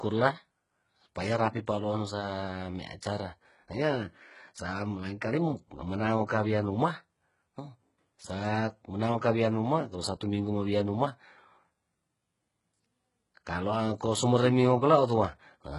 cemukurla supaya rapi paloon sa me acara hanya sa lengkali menawo kawianuma ohh sak menangkawinanuma kalo satuminggu mowianuma kalo ko sumere nio okela tua